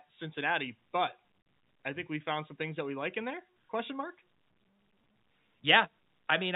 Cincinnati. But I think we found some things that we like in there. Question mark. Yeah, I mean,